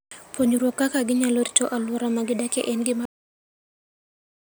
Puonjruok kaka ginyalo rito alwora ma gidakie en gima